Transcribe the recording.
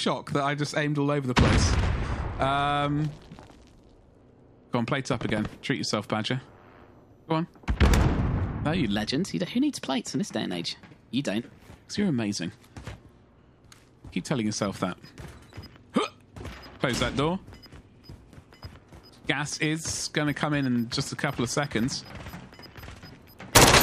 shock that I just aimed all over the place. Um, go on, plate up again. Treat yourself, Badger. Go on. Now you legends. You who needs plates in this day and age? You don't, because you're amazing. Keep telling yourself that. Close that door. Gas is going to come in in just a couple of seconds.